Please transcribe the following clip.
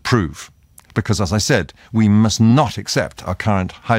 improve. Because, as I said, we must not accept our current high